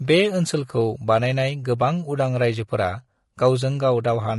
बे ओनसोलखौ बानायनाय गोबां उदां रायजोफोरा गावजों गाव दावहा